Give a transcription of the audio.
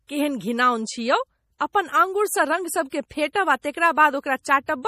केहन घिनाओन छी यौ? अपन आङ्गुरसँ रङ्ग सबकेँ फेँटब आ तेकरा बाद ओकरा चाटब